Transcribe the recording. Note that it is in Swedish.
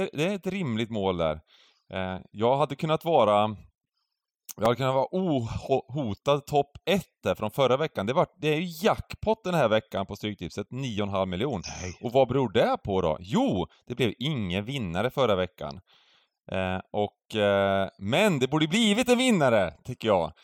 det är ett rimligt mål där. Eh, jag hade kunnat vara jag hade kunnat vara ohotad topp 1 där från förra veckan. Det, var, det är ju jackpot den här veckan på Stryktipset, 9,5 miljoner. Och vad beror det på då? Jo, det blev ingen vinnare förra veckan. Eh, och, eh, men det borde blivit en vinnare, tycker jag.